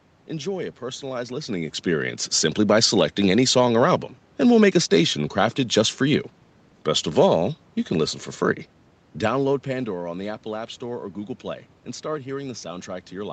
Enjoy a personalized listening experience simply by selecting any song or album, and we'll make a station crafted just for you. Best of all, you can listen for free. Download Pandora on the Apple App Store or Google Play and start hearing the soundtrack to your